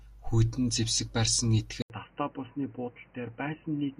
Хүйтэн зэвсэг барьсан этгээд автобусны буудал дээр байсан нэгэн